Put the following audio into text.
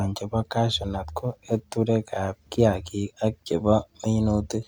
chebo cashew nut ko eturekab kiakik ak chebo minutik